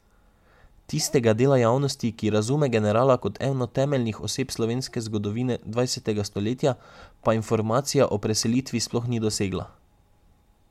Tistega dela javnosti, ki razume generala kot eno temeljnih oseb slovenske zgodovine dvajsetega stoletja, pa informacija o preselitvi sploh ni dosegla!